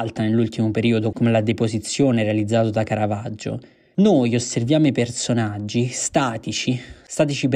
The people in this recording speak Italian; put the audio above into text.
nell'ultimo periodo come la deposizione realizzato da Caravaggio, noi osserviamo i personaggi statici, statici per